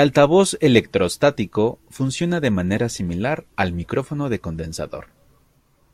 altavoz electrostático funciona de manera similar al micrófono de condensador.